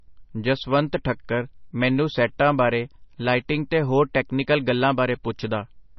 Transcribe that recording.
ਜਸਵੰਤ ਠੱਕਰ ਮੈਨੂੰ ਸੈੱਟਾਂ ਬਾਰੇ, ਲਾਈਟਿੰਗ ਤੇ ਹੋਰ ਟੈਕਨੀਕਲ ਗੱਲਾਂ ਬਾਰੇ ਪੁੱਛਦਾ.